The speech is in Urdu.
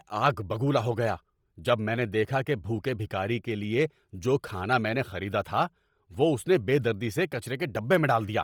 آگ بگولا ہو گیا جب میں نے دیکھا کہ بھوکے بھکاری کے لیے جو کھانا میں نے خریدا تھا وہ اس نے بے دردی سے کچرے کے ڈبے میں ڈال دیا۔